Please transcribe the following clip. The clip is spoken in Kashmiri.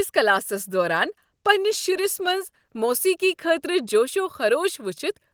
کلاسس دوران پنٛنس شُرس منٛز موسیقی خٲطرٕ جوش و خروش وٕچھتھ